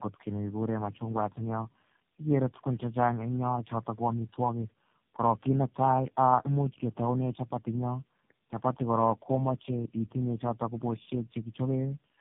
nekikuren machungwat en Yoon, kikere tugul chechang en yohn noto ko amituakik. Koron kit netai imuche ketaunen chapati , chapati koron komache itinye ko bosuek chekichaben